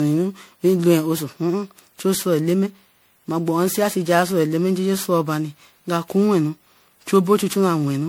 chu soro elem ma gbo un in si seen Eleme nga kun wenru, obo chu chu rai wenru